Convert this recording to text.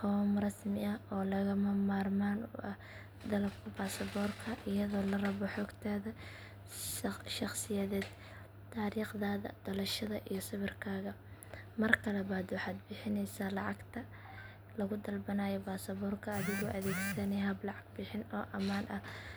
rasmi ah oo lagama maarmaan u ah dalabka baasaborka iyadoo la rabo xogtaada shakhsiyeed, taariikhdaada dhalashada iyo sawirkaaga. Marka labaad waxaad bixinaysaa lacagta lagu dalbanayo baasaborka adigoo adeegsanaya hab lacag bixin oo ammaan ah